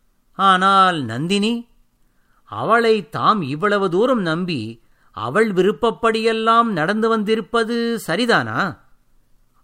ஆனால் நந்தினி அவளை தாம் இவ்வளவு தூரம் நம்பி அவள் விருப்பப்படியெல்லாம் நடந்து வந்திருப்பது சரிதானா